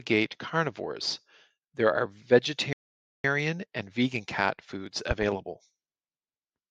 obligate carnivores, there are vegetarian and vegan cat foods available.